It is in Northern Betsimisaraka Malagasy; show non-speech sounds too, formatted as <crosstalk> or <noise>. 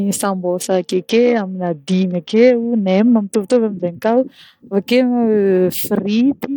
sambos akeke amina dimy akeo, nem mitovitovy aminjegny koa avy ake <hesitation> frity